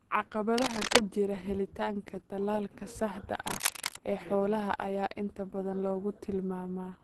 Caqabadaha ka jira helitaanka tallaalka saxda ah ee xoolaha ayaa inta badan lagu tilmaamaa.